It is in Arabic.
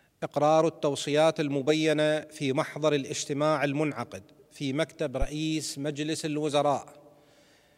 اقرار التوصيات المبينه في محضر الاجتماع المنعقد في مكتب رئيس مجلس الوزراء